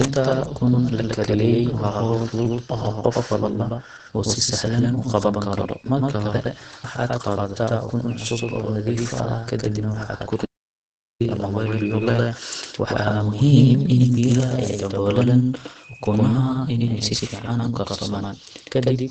Diyaarinta ukun la kariyay waa hawl fudud oo qof walba uu si sahlan u qaban karo. Marka hore, waxaad qaadataa ukun cusub oo nadiif ah kadibna waxaad ku ama weel biyo leh. Waa muhiim in biyaha ay daboolaan ukunaha si ay si fiican u karsamaan. Kadib,